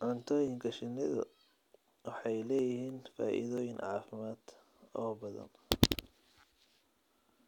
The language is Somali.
Cuntooyinka shinnidu waxay leeyihiin faa'iidooyin caafimaad oo badan.